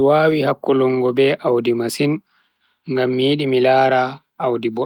wawi hakkulungo be audi masin, ngam mi yidi mi lara audi